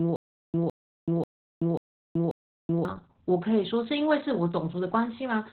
吗？我可以说是因为是我种族的关系吗？